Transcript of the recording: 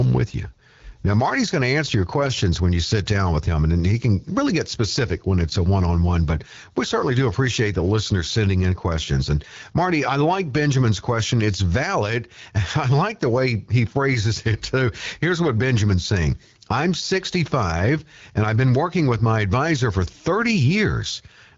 with you. Now, Marty's going to answer your questions when you sit down with him, and he can really get specific when it's a one on one, but we certainly do appreciate the listeners sending in questions. And Marty, I like Benjamin's question. It's valid. I like the way he phrases it, too. Here's what Benjamin's saying I'm 65 and I've been working with my advisor for 30 years.